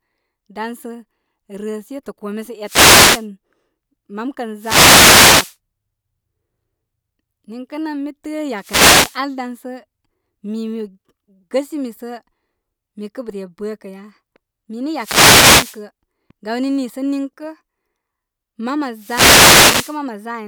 dan sə rə shetə kome sa etər aa kə, mam kən za sə aa baa niŋkə nə ən mi tə'ə yakəl nii al dam sə mi mi gəəsəmi sə mi kə' re bəə kə ya. Mi nə' yakal gəəsimi kə gawni niisə nin kə mam aa za, niŋkə mam aa za ai